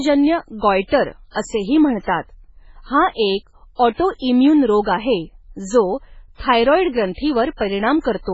विषजन्य goitre असेही म्हणतात, हा एक ऑटोइम्यून रोग आहे जो थायरॉईड ग्रंथीवर परिणाम करतो.